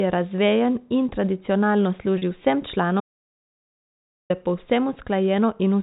je razvejen in tradicionalno služi vsem članom, povsem usklajeno in